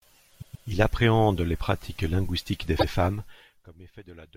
Il appréhende les pratiques linguistiques des femmes comme effets de la